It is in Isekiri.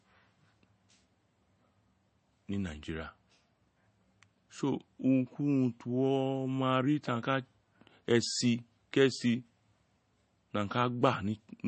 ni naijira we urun kurun tr uwo ma ri tr aghaan esi ki esi tr aghan